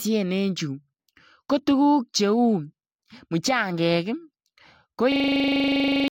en chu ko tuguk cheu muchangek,